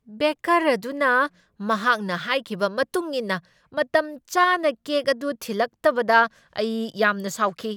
Baker ꯑꯗꯨꯅ ꯃꯍꯥꯛꯅ ꯍꯥꯏꯈꯤꯕ ꯃꯇꯨꯡ ꯏꯟꯅ ꯃꯇꯝꯆꯥꯅ ꯀꯦꯛ ꯑꯗꯨ ꯊꯤꯜꯂꯛꯇꯕꯗ ꯑꯩ ꯌꯥꯝꯅ ꯁꯥꯎꯈꯤ ꯫